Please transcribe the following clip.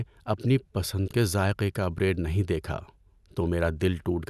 اپنی پسند کے ذائقے کا بریڈ نہیں دیکھا تو میرا دل ٹوٹ